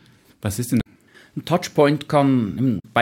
Was ist denn Ein Touchpoint kann hm,